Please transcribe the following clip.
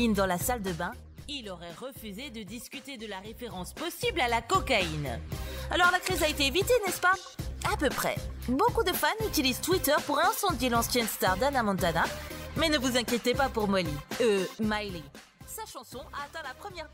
ligne dans la salle de bain, il aurait refusé de discuter de la référence possible à la cocaïne. Alors la crise a été évitée, n'est-ce pas À peu près. Beaucoup de fans utilisent Twitter pour incendier l'ancienne star d'Anna Montana, mais ne vous inquiétez pas pour Molly. Euh, Miley. Sa chanson a atteint la première